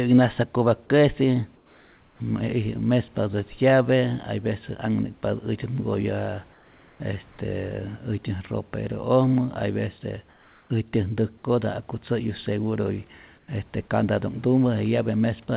nasakopak'käsi mä ij mespatät llave, hay vece akne'kpatät äjtyä nkoyoja este äjtyät roperu'ojmä, hay vece äjtyän ntäk'kota ja'ku tzä'yu seguro je tä candado'nhtumä, je llave mespa